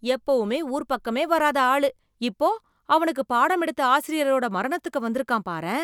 எப்பவுமே ஊர் பக்கமே வராத ஆளு. இப்போ அவனுக்கு பாடம் எடுத்த ஆசிரியரோட மரணத்திற்கு வந்திருக்கான் பாரேன்